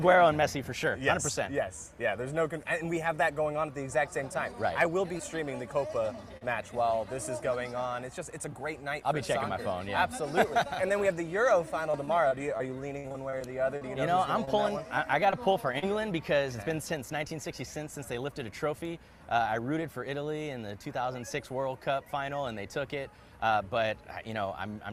Aguero and Messi for sure. Yes. 100%. Yes. Yeah. There's no. and we have that going on at the exact same time. Right. I will be streaming the Copa match while this is going on. It's just it's a great night. I'll be checking soccer. my phone. Yeah. Absolutely. and then we have the Euro final tomorrow do you, are you leaning one way or the other? Do you know? You know, I'm pulling. I, I got to pull for England because okay. it's been since 1960 since since they lifted a trophy. Uh, I rooted for Italy in the 2006 World Cup final, and they took it. Uh, but uh, you know, I'm, I'm